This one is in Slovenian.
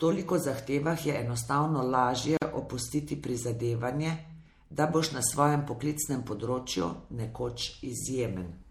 toliko zahtevah je enostavno lažje opustiti prizadevanje, da boš na svojem poklicnem področju nekoč izjemen.